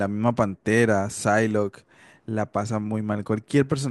la misma Pantera, Psylocke la pasa muy mal. Cualquier personaje